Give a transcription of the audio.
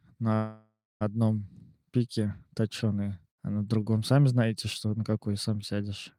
на одном пике точеные, а на другом сами знаете, что на какой сам сядешь,